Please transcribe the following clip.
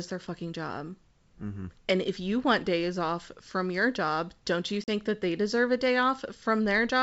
is their fucking job. Mm-hmm. And if you want days off from your job, don't you think that they deserve a day off from their job?